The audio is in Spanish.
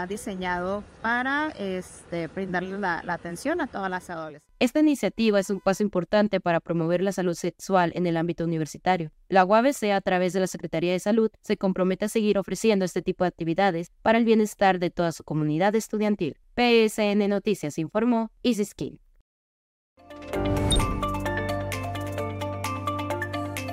diseñado para este, brindarle la, atención a todas las adolescentes. Esta iniciativa es un paso importante para promover la salud sexual en el ámbito universitario. La UABC, a través de la Secretaría de Salud, se compromete a seguir ofreciendo este tipo de actividades para el bienestar de toda su comunidad estudiantil. PSN Noticias informó Isis